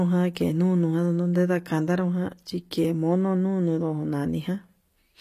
jan keno. nodojan nake nakandaro ujan chike mono nunu ndono nanijan.